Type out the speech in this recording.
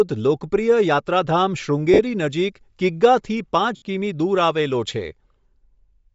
લોકપ્રિય યાત્રાધામ શૃંગેરી નજીક કિગ્ગાથી પાંચ કિમી દૂર આવેલો છે.